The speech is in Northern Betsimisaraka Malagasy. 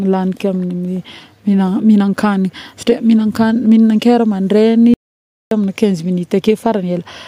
lagniko aminy mignan-kagniny satria migna-kagniny mignan-kera mandraigny amin'ny quinze minutes ake faragny ela,